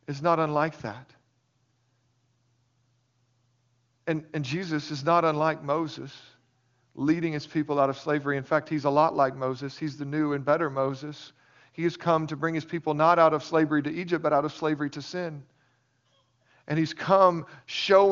is not unlike that. And, and Jesus is not unlike Moses leading his people out of slavery. In fact, he's a lot like Moses. He's the new and better Moses. He has come to bring his people not out of slavery to Egypt, but out of slavery to sin. And he's come showing